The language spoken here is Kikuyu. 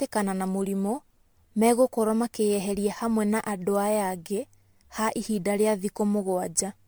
na mũrimũ megũkorwo makĩyeheria hamwe na andũ aya angĩ ha ihinda rĩa thikũ mũgwanja.